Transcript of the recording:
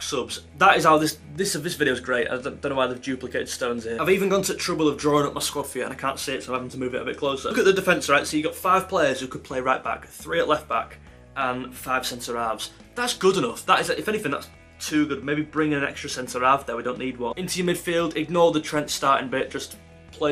subs. That is how this this this video is great. I don't know why they've duplicated stones here. I've even gone to trouble of drawing up my squad for you, and I can't see it, so I'm having to move it a bit closer. Look at the defence, right? So you've got five players who could play right back, three at left back, and five centre halves. That's good enough. That is, if anything, that's too good. Maybe bring in an extra centre half there. We don't need one. Into your midfield. Ignore the Trent starting bit. Just